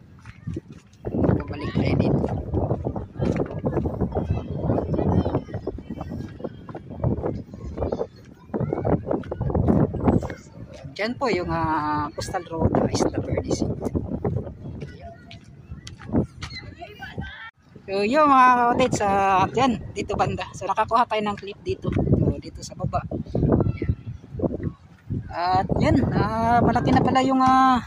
ni Diyan po yung uh, coastal road na Isla Verde City. So, yun mga kapatid, sa, uh, dyan, dito banda. So, nakakuha tayo ng clip dito. dito sa baba. Yan. At yan, uh, malaki na pala yung uh,